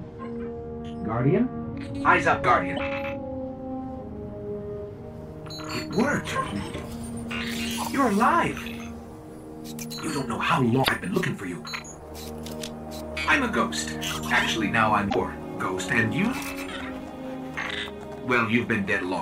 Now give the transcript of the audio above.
Guardian. Guardian? Eyes up, Guardian. It worked. You're alive. You don't know how long I've been looking for you. I'm a ghost. Actually, now I'm your ghost, and you? Well, you've been dead a long